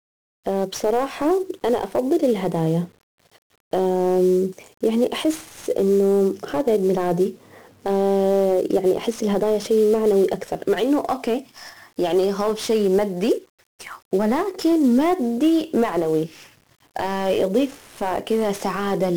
بصراحة أنا أفضل الهدايا، يعني أحس إنه هذا عيد ميلادي، يعني أحس الهدايا شيء معنوي أكثر مع إنه أوكي يعني هو شيء مادي ولكن مادي معنوي، يضيف كذا سعادة